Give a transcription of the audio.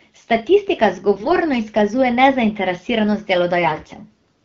Statistika zgovorno izkazuje nezainteresiranost delodajalcev.